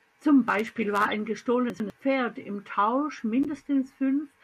Zum Beispiel war ein gestohlenes Pferd im Tausch mindestens fünf